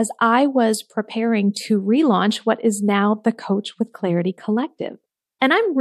as I was preparing to relaunch what is now the Coach with Clarity Collective. And I'm